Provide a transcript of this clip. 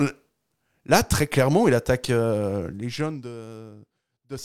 Là, très clairement, il attaque euh, les jeunes de, de